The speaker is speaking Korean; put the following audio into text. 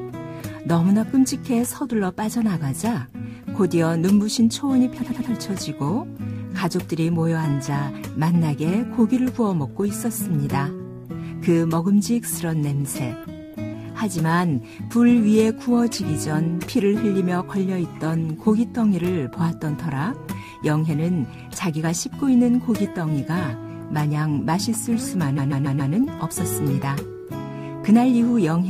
너무나 끔찍해 서둘러 빠져나가자 곧이어 눈부신 초원이 펼쳐지고 가족들이 모여 앉아 만나게 고기를 구워 먹고 있었습니다. 그 먹음직스런 냄새. 하지만 불 위에 구워지기 전 피를 흘리며 걸려있던 고깃덩이를 보았던 터라 영혜는 자기가 씹고 있는 고깃덩이가 마냥 맛있을 수만은 없었습니다. 그날 이후